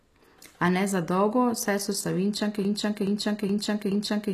A ne za dolgo, saj so Savinjčanke